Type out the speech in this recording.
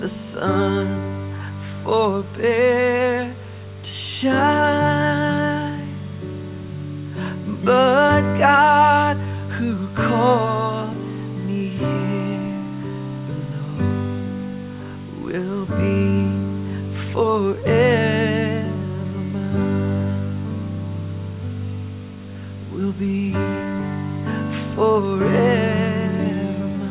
The sun forbear to shine. But God who calls forever mine will be forever.